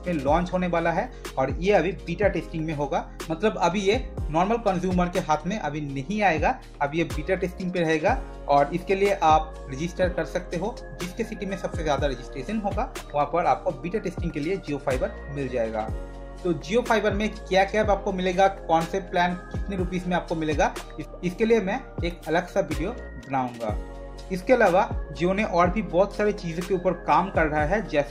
में लॉन्च होने वाला है और ये अभी बीटा टेस्टिंग में होगा मतलब अभी ये नॉर्मल कंज्यूमर के हाथ में अभी नहीं आएगा अब ये बीटा टेस्टिंग पे रहेगा और इसके लिए आप रजिस्टर कर सकते हो जिसके सिटी में सबसे ज़्यादा रजिस्ट्रेशन होगा वहाँ पर आपको बीटा टेस्टिंग के लिए जियो फाइबर मिल जाएगा तो जियो फाइबर में क्या क्या आपको मिलेगा कौन से प्लान कितने रुपीज़ में आपको मिलेगा इसके लिए मैं एक अलग सा वीडियो बनाऊंगा इसके अलावा जियो ने और भी बहुत सारी चीज़ों के ऊपर काम कर रहा है जैसे